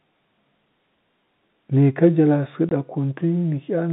nə kajala sekə ɗa kwunti nə ghə